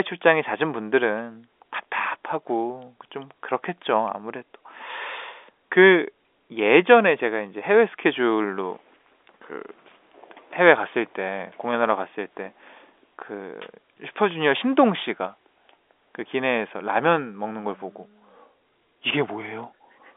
출장이 잦은 분들은 답답하고 좀 그렇겠죠 아무래도 그 예전에 제가 이제 해외 스케줄로 그 해외 갔을 때 공연하러 갔을 때 그 슈퍼주니어 신동 씨가 그 기내에서 라면 먹는 걸 보고 이게 뭐예요?